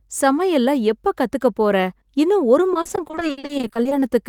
சமையல்லாம் எப்ப கத்துக்கப் போற? இன்னும் ஒரு மாசம் கூட இல்லையே கல்யாணத்துக்கு!